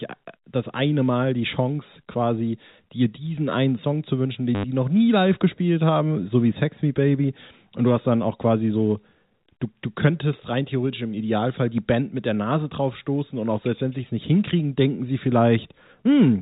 äh, das eine Mal die Chance, quasi dir diesen einen Song zu wünschen, den sie noch nie live gespielt haben, so wie Sex Me Baby. Und du hast dann auch quasi so, du, du könntest rein theoretisch im Idealfall die Band mit der Nase draufstoßen und auch selbst wenn sie es nicht hinkriegen, denken sie vielleicht, hm,